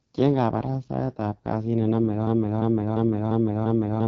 cheng kabarastaetab kazit nenomege